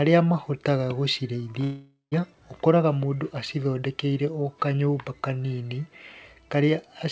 arĩa mahotaga gũcirĩithia ũkoraga mũndũ acithondekeire o kanyũmba kanini, karĩa